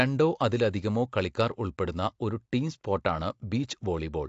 രണ്ടോ അതിലധികമോ കളിക്കാർ ഉൾപ്പെടുന്ന ഒരു ടീം സ്പോർട്ടാണ് ബീച്ച് വോളിബോൾ.